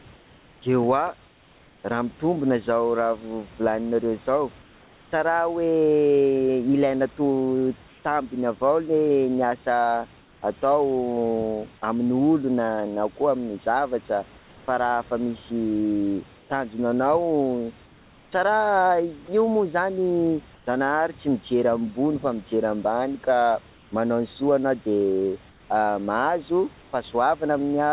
Eoa, raha mitombina zao raha volaninareo zao, tsa raha hoe, ilaina to- tambiny avao ley ny asa atao amin'ny olona na koa amin'ny zavatra fa raha fa misy tanjonanao tsa raha, io moa zany Zanahary tsy mijery ambony fa mijery ambany, ka manao ny soa anao de mahazo fahasoavana amin- avy